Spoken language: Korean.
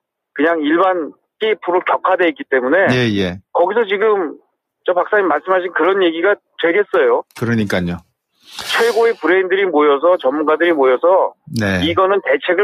그냥 일반 TF로 격화돼 있기 때문에 예, 예. 거기서 지금 저 박사님 말씀하신 그런 얘기가 되겠어요. 그러니까요. 최고의 브레인들이 모여서 전문가들이 모여서 네. 이거는 대책을